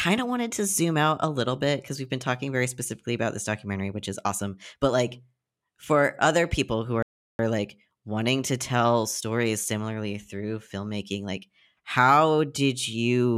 kind of wanted to zoom out a little bit because we've been talking very specifically about this documentary, which is awesome. But like for other people who are like wanting to tell stories similarly through filmmaking, like how did you